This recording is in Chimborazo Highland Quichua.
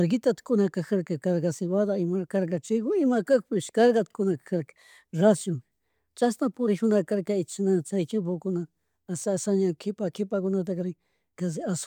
karguita kunakajarka karga cebada ima carga trigo ima kakpish cargapi kunakarka rashion chashna purijunakarka y chishan chay tiempo kuna asha asha kipa kipakunatarin kashi